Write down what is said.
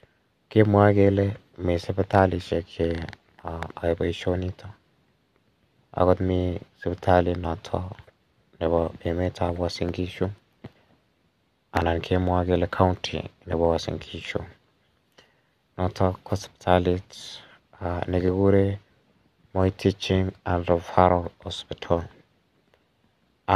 kemwae kele mi sipitalishek che yae poishonitok. Akot mi sipitalit notok nepo emet ap Uasin Gishu anan kemwae kele kaunti nepo Uasin Gishu , notok ko siptalit ne kikure Moi Teaching and Refferal Hospital.